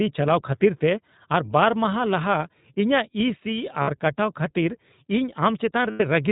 ᱪᱟᱞᱟᱣ ᱠᱷᱟᱹᱛᱤᱨᱛᱮ ᱟᱨ ᱵᱟᱨ ᱢᱟᱦᱟ ᱞᱟᱦᱟ ᱤᱧᱟᱹᱜ ᱤ ᱥᱤ ᱟᱨ ᱠᱟᱴᱟᱣ ᱠᱷᱟᱹᱛᱤᱨ ᱤᱧ ᱟᱢ ᱪᱮᱛᱟᱱ ᱨᱟᱹᱜᱤᱞᱮᱱ